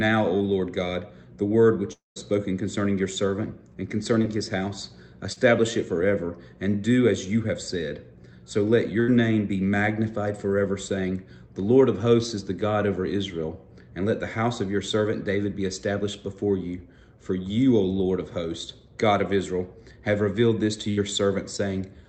Now, O Lord God, the word which spoken concerning your servant and concerning his house, establish it forever, and do as you have said. So let your name be magnified forever, saying, The Lord of hosts is the God over Israel and let the house of your servant David be established before you. For you, O Lord of hosts, God of Israel, have revealed this to your servant, saying,